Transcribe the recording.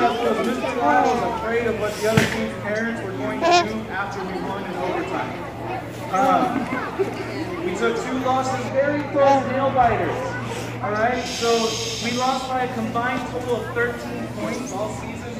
that was Mr. Brown was afraid of what the other team's parents were going to do after we won in overtime. Uh, we took two losses very close nail biters. All right, so we lost by a combined total of 13 points all season,